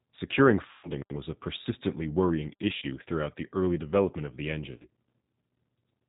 Securing funding was a persistently worrying issue throughout the early development of the engine.